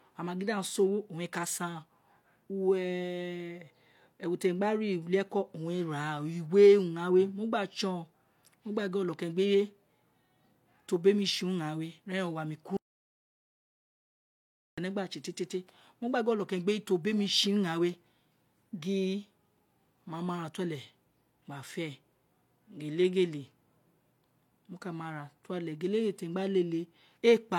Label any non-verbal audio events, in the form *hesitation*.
*noise* aghan gin daa san ogho owun re kasan *hesitation* ewu ti emi gba re uli-eko owun e raa iweurun ghan we mo gba son *noise* mo gba gin mo gin onokeren eju eyi we *noise* o be mi se urun ghan we ira erem owa mi ku tiene gba se tietie ino gba gin ono keren ti o be se urun ghan re gin mo wa mu ara to ale gba fēē gheleghele mo ka mu ara to ele ghelegliele mo ka mu ara to ele gheleglele ti emi gba lele e kpa